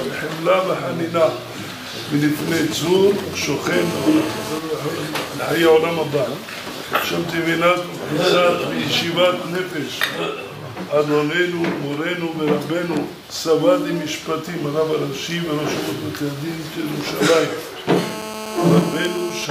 וחמלה וחנינה מלפני צור שוכן לחיי העולם הבא. שם תבילת וחסד וישיבת נפש. אדוננו, מורנו ורבנו, סבדי משפטים, הרב הראשי וראש אבות בתי הדין של ירושלים. רבנו